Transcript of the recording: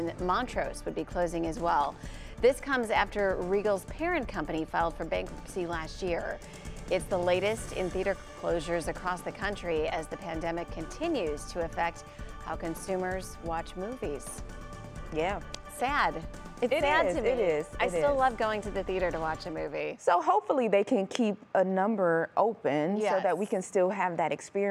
Montrose would be closing as well. This comes after Regal's parent company filed for bankruptcy last year. It's the latest in theater closures across the country as the pandemic continues to affect how consumers watch movies. Yeah. Sad. It's it sad is, to me. It is. It I still is. love going to the theater to watch a movie. So hopefully they can keep a number open yes. so that we can still have that experience.